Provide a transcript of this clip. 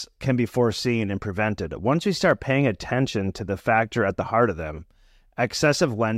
can be foreseen and prevented once we start paying attention to the factor at the heart of them excessive